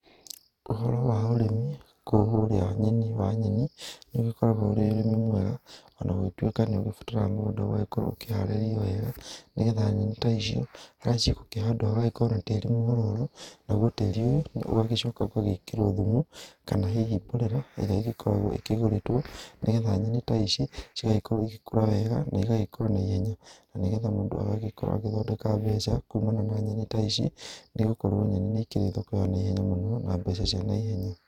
Ũhoro wa ũrĩmi wa nyeni nĩ ũgĩkoragwo ũrĩ ũrĩmi mwega ona gũgĩtuĩlka nĩ ũgĩbataraga mũgũnda ũgagĩkorwo ũharĩrĩirio wega. Nĩ getha nyeni ta icio harĩa cigũkĩhandwo hagagĩkorwo na tĩri mwororo. Naguo tĩri ũyũ ũgagĩcoka ũgagĩkĩrwo thumu kana hihi mborera ĩrĩa igĩkoragwo ĩkĩgũrĩtwo nĩ getha nyeni ta ici, cigagĩkorwo igĩkũra wega. Na igagĩkũra na ihenya na nĩ getha o mũndũ agagĩkorwo agĩthondeka mbeca kumana na nyeni ta ici nĩ gũkorwo nyeni nĩ ikĩrĩ thoko ya naihenya mũno na mbeca cia naihenya.